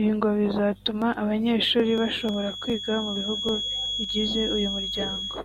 Ibi ngo bizatuma abanyeshuri bashobora kwiga mu bihugu bigize uyu muryango